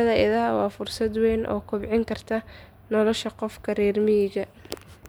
idaha waa fursad weyn oo kobcin karta nolosha qofka reer miyiga.